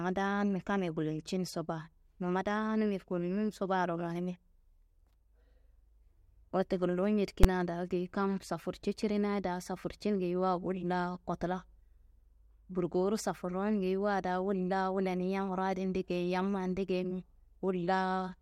daanumi kammi gulcinso baa, numma daanumi konnunso baaro nonimin. Wote gullu njedikina daa geyi kam safurcu cirina daa safurcin geyiwa wolla kotula. Burgowuro safurrun geyiwa daa wolla wu lenia nguro adin degeyi yamma degeyimi, wolla